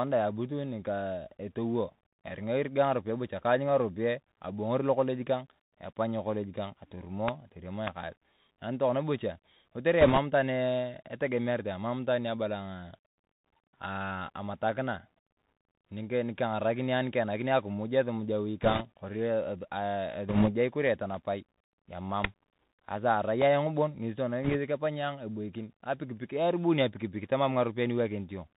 deeng a abu tu nikaa etouwo, ering’a erigae ng’aropiayae, kaany ng’aropiyae abong’ori lokolej kang atorumo ateremonea ekas. Tokona bocha kotere emam itwaan itegemerit a emam itwaan ni abala ayong aah amatakina nikang nikeng’arakini esumuj awi kang, esumujai kori atanapai emam. Saasaa arai ayong bon tokona ng’esi kipany ayong ebokin. Apikpik aribun apikpik tamam ng’aropiayae na iwakinit yong.